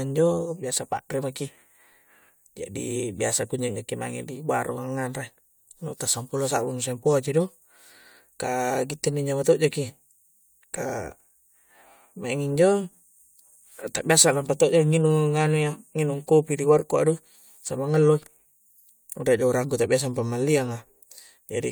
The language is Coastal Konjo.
injo' biasa pa're maki', jadi biasa kunjo' maki' maeng di warung nganre' nu' tasampulo' sa'bu nu' sempoi' ji do, kah kitte' nijama' to' jaki' kah maeng' njo' ta' biasa lampa' to' ja nginung' anu' ya, nginung kopi' di warko' a do samang ngallo'i re' urangku ta' biasa pammalli'angang' jadi